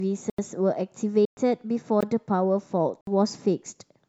services were activated before the power fault was fixed